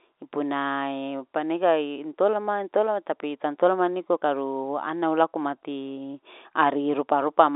ipunae paneka intola ma intola tapi itantola ma niko kalu anau laku mati ari rupa-rupa